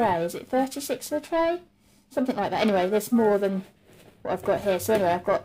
tray. Is it 36 in a tray? Something like that. Anyway, there's more than what I've got here. So anyway, I've got